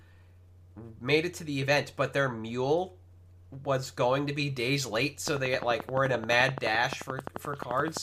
made it to the event, but their mule was going to be days late, so they like were in a mad dash for for cards